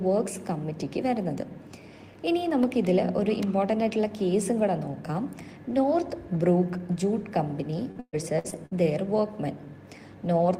works കമ്മിറ്റിക്ക് വരുന്നത് ഇനി നമുക്കിതിൽ ഒരു ഇമ്പോർട്ടൻ്റ് ആയിട്ടുള്ള കേസും കൂടെ നോക്കാം North Brook jute company versus their workmen north